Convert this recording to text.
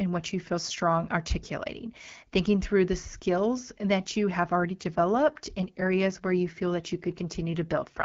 and what you feel strong articulating, thinking through the skills that you have already developed and areas where you feel that you could continue to build